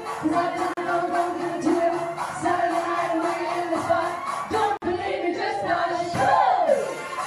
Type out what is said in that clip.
Cause Uptown gon' gonna give it to you. Saturday night and we're in the spot. Don't believe me, just Don't